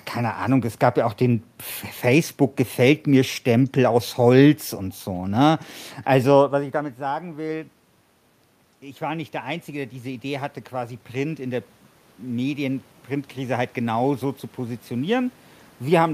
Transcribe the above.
keine Ahnung, es gab ja auch den Facebook gefällt mir Stempel aus Holz und so, ne? Also, was ich damit sagen will, ich war nicht der Einzige, der diese Idee hatte, quasi Print in der Medien-Print-Krise halt genauso zu positionieren. Wir haben